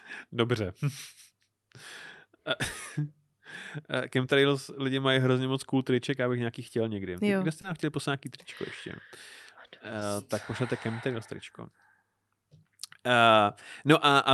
Dobře. Chemtrails lidi mají hrozně moc cool triček, já bych nějaký chtěl někdy. Jo. Kde jste nám chtěli poslat nějaký tričko ještě? Uh, tak pošlete Chemtrails tričko. Uh, no a, a